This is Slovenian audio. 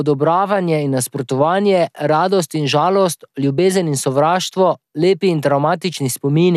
odobravanje in nasprotovanje, radost in žalost, ljubezen in sovraštvo, lepi in travmatični spomini...